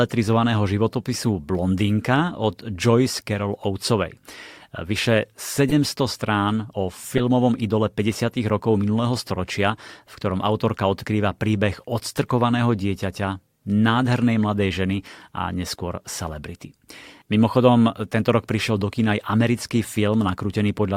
beletrizovaného životopisu Blondinka od Joyce Carol Oatesovej vyše 700 strán o filmovom idole 50. rokov minulého storočia, v ktorom autorka odkrýva príbeh odstrkovaného dieťaťa nádhernej mladej ženy a neskôr celebrity. Mimochodom, tento rok prišiel do kina aj americký film nakrútený podľa